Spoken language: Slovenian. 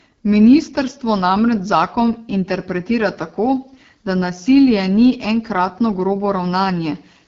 Ministrstvo namreč zakon interpretira tako, da nasilje ni enkratno grobo ravnanje,